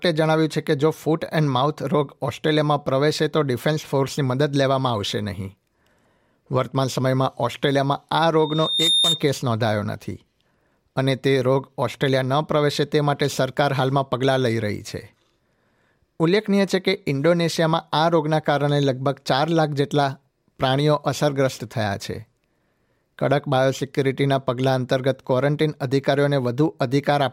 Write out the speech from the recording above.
જણાવ્યું છે કે જો ફૂટ એન્ડ માઉથ રોગ ઓસ્ટ્રેલિયામાં પ્રવેશે તો ડિફેન્સ ફોર્સની મદદ લેવામાં આવશે નહીં વર્તમાન સમયમાં ઓસ્ટ્રેલિયામાં આ રોગનો એક પણ કેસ નોંધાયો નથી અને તે રોગ ઓસ્ટ્રેલિયા ન પ્રવેશે તે માટે સરકાર હાલમાં પગલાં લઈ રહી છે ઉલ્લેખનીય છે કે ઇન્ડોનેશિયામાં આ રોગના કારણે લગભગ ચાર લાખ જેટલા પ્રાણીઓ અસરગ્રસ્ત થયા છે કડક બાયોસિક્યુરિટીના પગલાં અંતર્ગત ક્વોરન્ટીન અધિકારીઓને વધુ અધિકાર